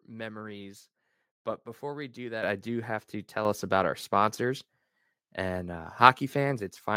memories. But before we do that, I do have to tell us about our sponsors. And uh, hockey fans, it's finally